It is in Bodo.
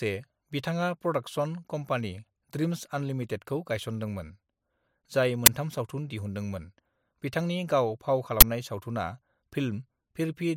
बिथाङा प्रडाक्शन कम्पनि ड्रीम्ज अनलिमिटेडखौ गायसनदोंमोन, जाय मोनथाम सावथुन दिहनदोंमोन, बिथांनि गाव फाव खालामनाय सावथुना फिल्म 'फिर भी